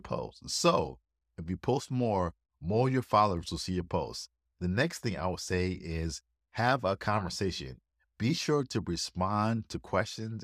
posts. So if you post more, more your followers will see your posts. The next thing I would say is have a conversation. Be sure to respond to questions